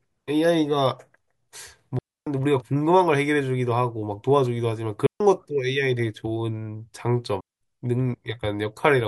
AI가 뭐 우리한테 우리가 궁금한 걸 해결해 주기도 하고 막 도와주기도 하지만 그런 것도 AI 되게 좋은 장점, 능, 약간 역할이라고